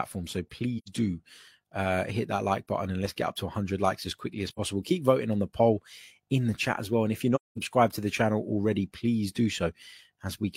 platforms. So please do uh, hit that like button and let's get up to 100 likes as quickly as possible. Keep voting on the poll in the chat as well. And if you're subscribed to the channel already, please do so as we